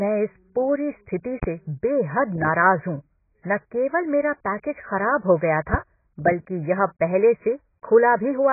मैं इस पूरी स्थिति से बेहद नाराज़ हूं। न केवल मेरा पैकेज खराब हो गया था, बल्कि यह पहले से खुला भी हुआ